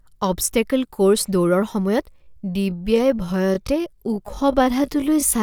obstacle course দৌৰৰ সময়ত দিব্যাই ভয়তে ওখ বাধাটোলৈ